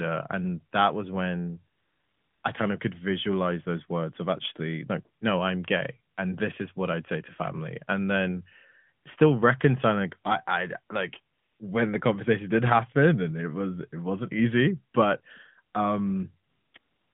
and that was when I kind of could visualize those words of actually like, no, I'm gay, and this is what I'd say to family, and then still reconciling, I, I like when the conversation did happen, and it was it wasn't easy, but um